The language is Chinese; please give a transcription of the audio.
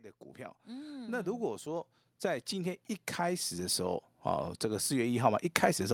的股票？嗯，那如果说在今天一开始的时候啊，这个四月一号嘛，一开始的时候，